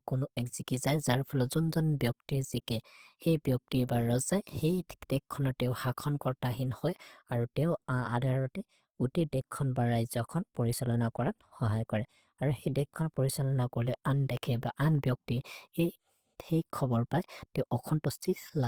कुनु एक् जिकि जै। जर फोल जुन्जन् ब्योक्ति जिकि। हेइ ब्योक्ति एब रोज हेइ देखोन तेउ हखोन् कोर्त हिन् होइ। अरो तेउ अधर ते उति देखोन् बरै जखोन् परिसलन कोरन् हो हय् कोरे। अरो हेइ देखोन परिसलन कोरे अन् देखेब। अन् ब्योक्ति हेइ खोबोर् बै तेउ अखोन्तो सिस्लफ्